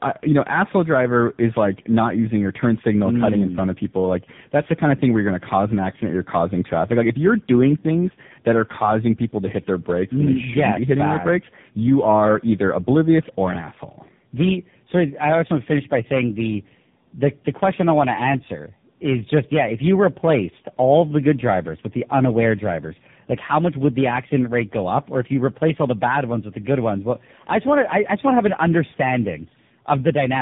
uh, you know, asshole driver is like not using your turn signal, mm. cutting in mm. front of people. Like that's the kind of thing where you're going to cause an accident. You're causing traffic. Like if you're doing things that are causing people to hit their brakes when they mm, shouldn't yes, be hitting bad. their brakes, you are either oblivious or an asshole. The sorry, I also want to finish by saying the the the question I want to answer is just yeah if you replaced all of the good drivers with the unaware drivers like how much would the accident rate go up or if you replace all the bad ones with the good ones well i just want to I, I just want to have an understanding of the dynamics